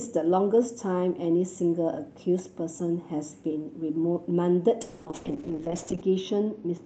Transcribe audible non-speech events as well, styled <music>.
the <unintelligible> time any single accuse person has been <unintelligible> of an investigation Mister